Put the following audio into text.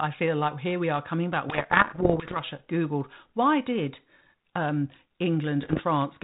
i feel like here we are coming back we're at war with russia googled why did um, england and france